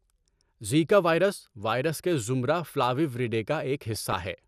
Zika virus, virus کے زمرہ Flaviviridae کا ایک حصّہ ہے۔